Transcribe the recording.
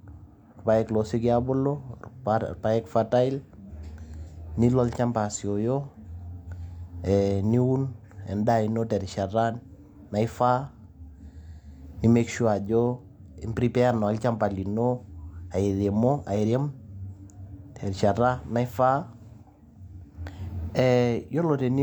irpaek loseki abulu, pa ifatail. Nilo olchamba asioyo, eh niun endaa ino terishata naifaa. Ni make sure ajo i prepare na olchamba lino airemo airem, terishata naifaa. Eh yiolo